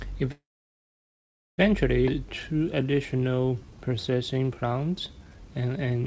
Eventually, two additional processing plants and an